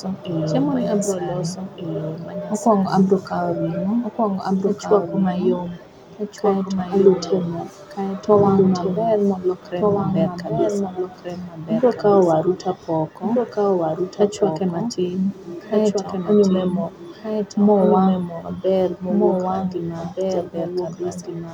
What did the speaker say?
Chiemo ni abro loso e yoo manyasani. Mokuongo abro kao ringo achwako mayom kaito aluto ei moo towang' maber molokre maber kaisa. Abro kao waru tapoko tachuake matin kaito aume moo mowang maber mowuog rangi